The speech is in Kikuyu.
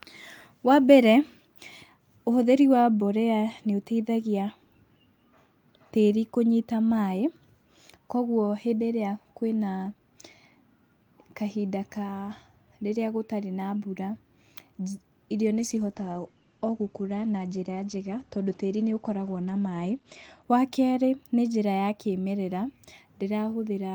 Wa mbere ũhũthĩri wa mborea nĩũteithagia tĩĩri kũnyita maĩ, koguo hĩndĩ ĩrĩa kwĩ na kahinda ka, rĩrĩa gũtarĩ na mbura, irio nĩcihotaga o gũkũra na njĩra njega tondũ tĩĩri nĩũkoragwo na maĩ. Wa kerĩ, nĩ njĩra kĩmerera, ndĩrahũthĩra